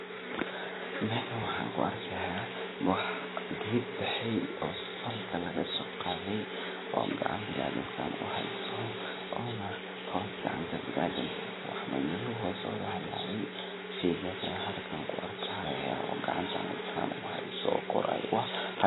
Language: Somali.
Meesahn waxa kuarka ged baxay oo salka lagasoqade oo gacan sida uheyso ona hoos hadi gacanta lagagaliyo wax madmadow kuhalawe sida an halkan an kuarko oo gacanta an kuarko kor uheyso.